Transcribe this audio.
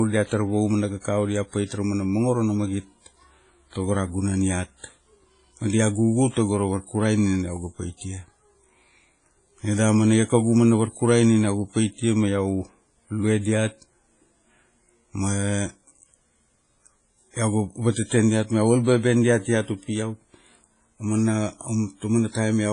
dia tar vauma na kakao dia pait ia mongoro na magit tago ra gunan iat. Ma dia gugu tago ra varkurai nina iau ga paitia. Ia daman ia kaugu mana varkurai nina iau ga paitia ma iau, lue diat ma, iau ga vataten dia ma iau ga al baben diat upi iau, mana, taumana taim iau